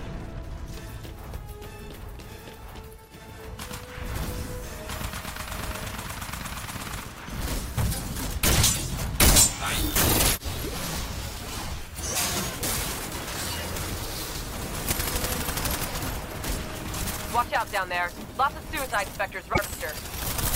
Watch out down there. Lots of suicide specters harvester.